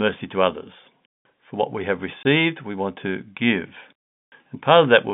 mercy to others. For what we have received, we want to give. And part of that will